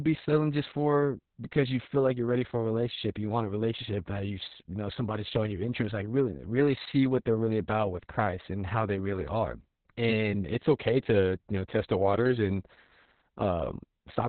be settling just for because you feel like you're ready for a relationship. You want a relationship that you you know somebody's showing you interest. Like really, really see what they're really about with Christ and how they really are. And it's okay to you know test the waters and um, stop